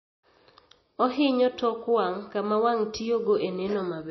Ohinyo tok wang' kama wang' tiyo go e neno maber